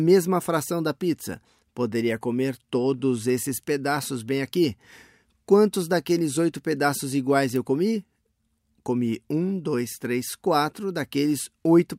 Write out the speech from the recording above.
mesma fração da pizza. Poderia comer todos esses pedaços bem aqui. Quantos daqueles oito pedaços iguais eu comi? Comi um, dois, três, quatro daqueles oito